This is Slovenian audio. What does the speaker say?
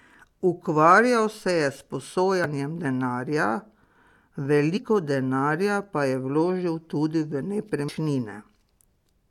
Ukvarjal se je s posojanjem denarja, veliko denarja pa je vložil tudi v nepremičnine.